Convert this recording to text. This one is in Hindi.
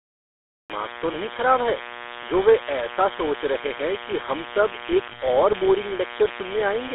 दिमाग तो नहीं खराब है जो वे ऐसा सोच रहे हैं कि हम सब एक और बोरिंग लेक्चर सुनने आएँगे?